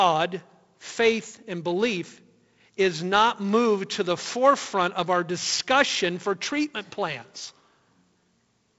God, faith, and belief is not moved to the forefront of our discussion for treatment plans.